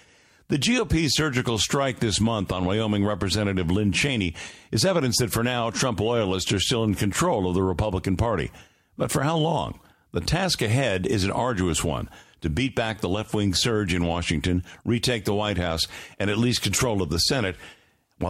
The GOP surgical strike this month on Wyoming Representative Lynn Cheney is evidence that for now, Trump loyalists are still in control of the Republican Party. But for how long? The task ahead is an arduous one to beat back the left wing surge in Washington, retake the White House, and at least control of the Senate while